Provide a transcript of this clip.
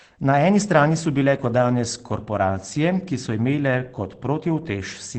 Na eni strani so bile kot danes korporacije, ki so imele kot protiutež